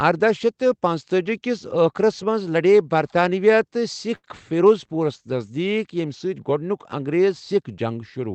ارداہ شیتھ تہٕ پنتأجی كِس ٲخرس منز لڈییہ برطانوی تہٕ سِكھ فیروض پوٗرس نزدیك، یمہِ سۭتۍ گوڈنِیوٗك انگریز سیكھ جنگ شروع